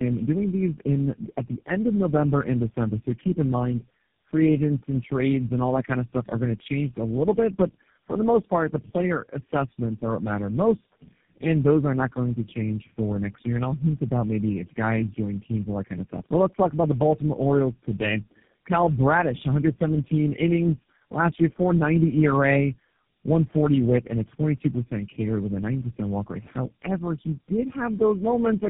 am doing these in at the end of November and December. So keep in mind, free agents and trades and all that kind of stuff are going to change a little bit, but for the most part, the player assessments are what matter most, and those are not going to change for next year. And I'll hint about maybe if guys join teams, all that kind of stuff. But let's talk about the Baltimore Orioles today. Kyle Bradish, 117 innings last year, 490 ERA. 140 whip and a 22% K rate with a 9% walk rate. However, he did have those moments that